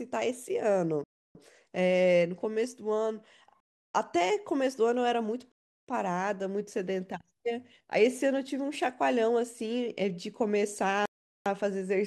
esse ano. É, no começo do ano, até começo do ano eu era muito parada, muito sedentária. Aí esse ano eu tive um chacoalhão assim, é, de começar a fazer